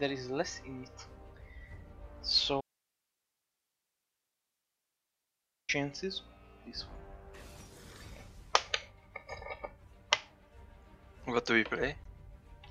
there is less in it so chances this one What do we play?